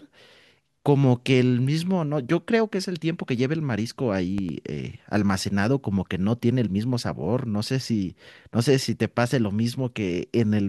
como que el mismo, no, yo creo que es el tiempo que lleva el marisco ahí eh, almacenado, como que no tiene el mismo sabor. No sé si, no sé si te pase lo mismo que en el